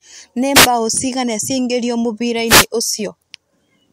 nĩ mbao cĩigana cia ingiririo mũbira-inĩ ũcio?